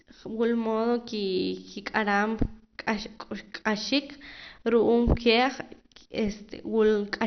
wul modo kii kik'aram k'ax k'ux k'axik ru'uum kej este wul